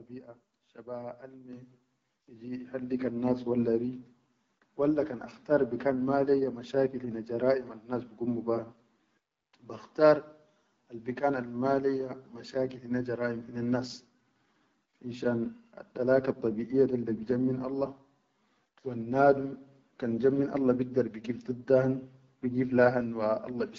dabiʼa shaba alme iji ihallikan nas walla ri, walla kan akhtar bikan ma le ya mashakil hinel jaraʼim annas bi gummu be ha, bakhtar al bikan al malaiyya mashakil hinel jaraʼim hinen nas finshan al-dalak al dabiyi bijan min Allah wan nadum kan ja min Allah bigdar bigif luggan bigif lahan wa Allah